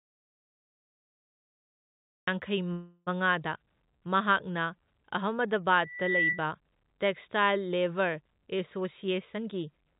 ꯌꯥꯡꯈꯩ ꯃꯉꯥꯗ ꯃꯍꯥꯛꯅ ꯑꯍꯃꯗꯕꯥꯗꯇ ꯂꯩꯕ ꯇꯦꯛꯁꯇꯥꯏꯜ ꯂꯦꯕꯔ ꯑꯦꯁꯣꯁꯤꯑꯦꯁꯟꯒꯤ